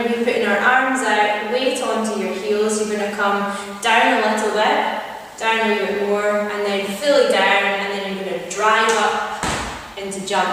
to be putting our arms out, weight onto your heels. You're going to come down a little bit, down a little bit more, and then fully down, and then you're going to drive up into jump.